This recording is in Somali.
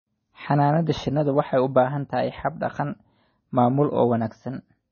Xannaanada shinnidu waxay u baahan tahay hab-dhaqan maamul oo wanaagsan.